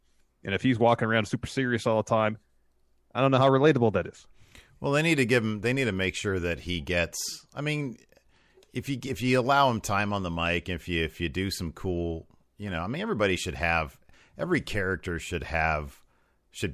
And if he's walking around super serious all the time, I don't know how relatable that is. Well, they need to give him. They need to make sure that he gets. I mean, if you if you allow him time on the mic, if you if you do some cool, you know, I mean, everybody should have every character should have should